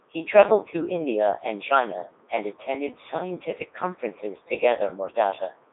He traveled to India and China and attended scientific conferences to gather more data.